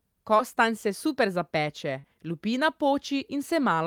Kostanj se super zapeče, lupina poči in se malo